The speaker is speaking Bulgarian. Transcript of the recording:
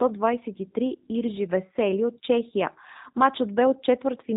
123 Иржи Весели от Чехия. Матчът бе от четвърт